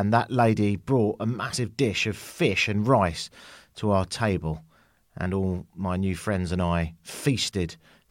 and that lady brought a massive dish of fish and rice to our table and all my new friends and I feasted